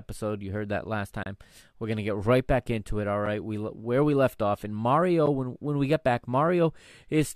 episode. You heard that last time. We're going to get right back into it, all right? We Where we left off. And Mario, when, when we get back, Mario is